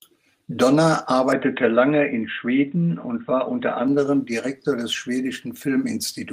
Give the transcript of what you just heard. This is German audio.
Donner arbeitete lange in Schweden und war unter anderem Direktor des Schwedischen Filminstituts.